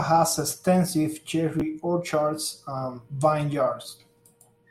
has extensive cherry orchards and vineyards.